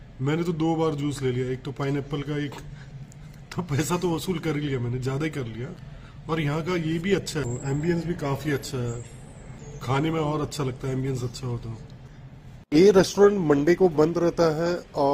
मैंने तो दो बार जूस ले लिया एक तो पाइन का एक तो पैसा तो वसूल कर लिया मैंने ज़्यादा ही कर लिया और यहाँ का ये भी अच्छा है एम्बियंस भी काफ़ी अच्छा है खाने में और अच्छा लगता है एम्बियंस अच्छा होता तो। है ये रेस्टोरेंट मंडे को बंद रहता है